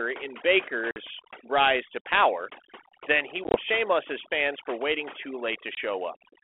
in Baker's rise to power. Then he will shame us as fans for waiting too late to show up.